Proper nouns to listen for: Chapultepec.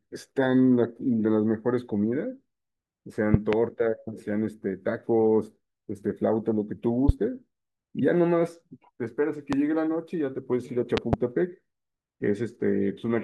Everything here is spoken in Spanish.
están la- de las mejores comidas, sean tortas, sean este, tacos, este, flautas, lo que tú gustes. Y ya nomás te esperas a que llegue la noche y ya te puedes ir a Chapultepec, que es este, pues, una